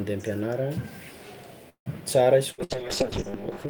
mande ampianarana, tsara izy koa asiàgna sazy magnokana